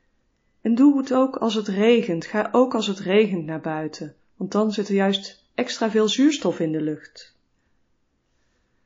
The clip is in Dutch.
En doe het ook als het regent. Ga ook als het regent naar buiten, want dan zit er juist extra veel zuurstof in de lucht.